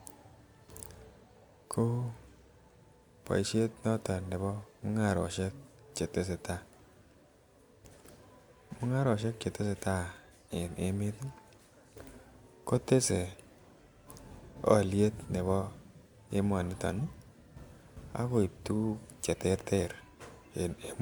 ko boishet noton nebo mungaroshek chetesetai, mungaroshek choto chetesetai en emetii kotse oliet nebo emoniton ak koib tukuk cheterter en